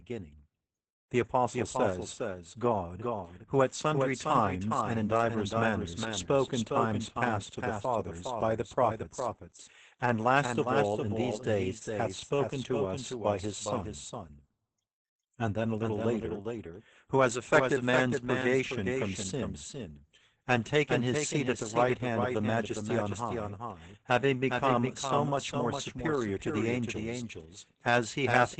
beginning. The Apostle says, God, who at sundry times and in divers manners spoke in times past to the fathers by the prophets, and last of all in these days hath spoken to us by his Son. And then a little later, who has effected man's purgation from sin, and taken his seat at the right hand of the Majesty on high, having become so much more superior to the angels, as he hath